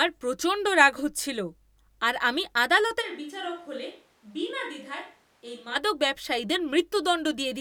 প্রচণ্ড রাগ হচ্ছিল আর আমি আদালতের বিচারক হলে বিনা দ্বিধায় এই মাদক ব্যবসায়ীদের মৃত্যুদণ্ড দিয়ে